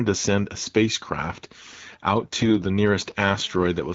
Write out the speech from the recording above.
to send a spacecraft out to the nearest asteroid that was